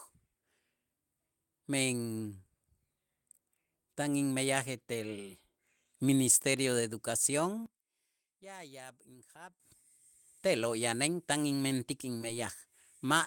men tan inmeyaj etel Ministerio de Educación ya- yaab' injaab' te'lo' yanen tan inmentik inmeyaj, ma'